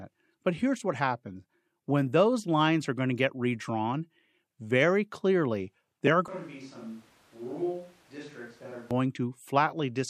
But here's what happens when those lines are going to get redrawn very clearly, there are going to be some rural districts that are going to flatly